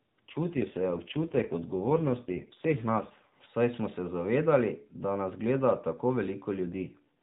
Čutil se je občutek odgovornosti vseh nas, saj smo se zavedali, da nas gleda tako veliko ljudi.